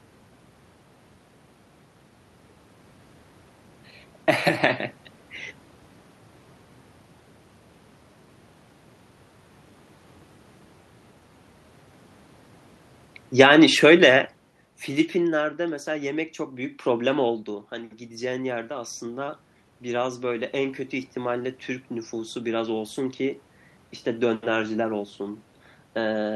Yani şöyle Filipinler'de mesela yemek çok büyük problem oldu. Hani gideceğin yerde aslında biraz böyle en kötü ihtimalle Türk nüfusu biraz olsun ki işte dönerciler olsun. Ee,